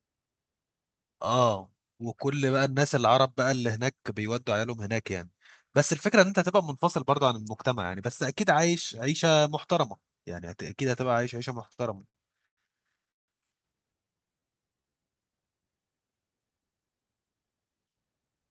اه وكل بقى الناس العرب بقى اللي هناك بيودوا عيالهم هناك يعني بس الفكرة ان انت هتبقى منفصل برضه عن المجتمع يعني بس اكيد عايش عيشة محترمة يعني هت- اكيد هتبقى عايش عيشة محترمة